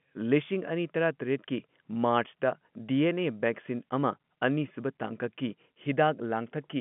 ꯂꯤꯁꯤꯡ ꯑꯅꯤ ꯇꯔꯥꯇꯔꯦꯠꯀꯤ ꯃꯥꯔꯆꯇ, ꯗꯤ ꯑꯦꯟ ꯑꯦ ꯚꯦꯛꯁꯤꯟ ꯑꯃ ꯑꯅꯤ ꯁꯨꯕ ꯇꯥꯡꯀꯛꯀꯤ ꯍꯤꯗꯥꯛ ꯂꯥꯡꯊꯛꯀꯤ